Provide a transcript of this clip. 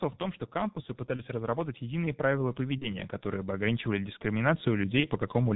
в том, что кампусы пытались разработать единые правила поведения, которые бы ограничивали дискриминацию людей по какому-либо